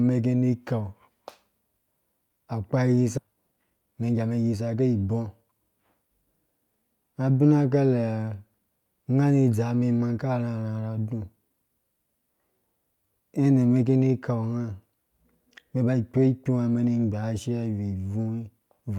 kau akpai yisa mɛn gamɛn yisa ge ibɔɔ nã bin akɛlɛ ngã nĩ dza mɛn ki nĩ kau ngã mɛn ba ikpo ikpũwã mɛn nĩ gbashiya ivĩvũ